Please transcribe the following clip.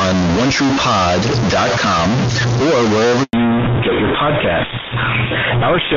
on onetruepod.com or wherever you get your podcasts. Our show